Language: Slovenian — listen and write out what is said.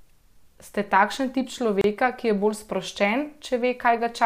Ste takšen tip človeka, ki je bolj sproščen, če ve, kaj ga